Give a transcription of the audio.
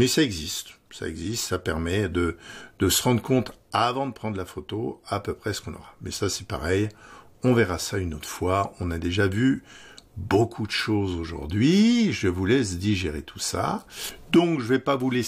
mais ça existe, ça existe, ça permet de, de se rendre compte avant de prendre la photo à peu près ce qu'on aura. Mais ça c'est pareil, on verra ça une autre fois. On a déjà vu beaucoup de choses aujourd'hui, je vous laisse digérer tout ça. Donc je ne vais pas vous laisser